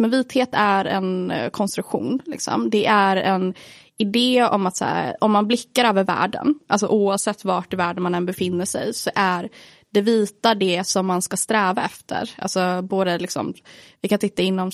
men vithet är en uh, konstruktion. Liksom. Det är en idé om att här, om man blickar över världen, alltså oavsett vart i världen man än befinner sig, så är det vita det som man ska sträva efter. Alltså både liksom, vi kan titta inom